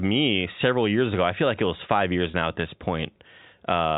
me several years ago. I feel like it was five years now at this point. Uh,